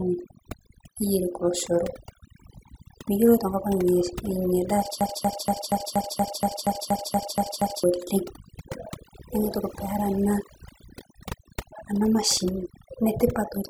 pee eyieri loshoro enyai oleng' neeku ore ena mashini enetipat